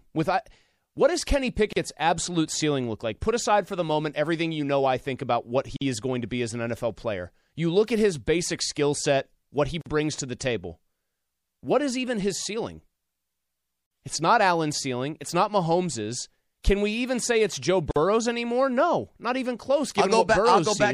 with I what does Kenny Pickett's absolute ceiling look like? Put aside for the moment everything you know I think about what he is going to be as an NFL player. You look at his basic skill set, what he brings to the table. What is even his ceiling? It's not Allen's ceiling. It's not Mahomes's. Can we even say it's Joe Burrow's anymore? No, not even close. I'll go, ba- I'll go back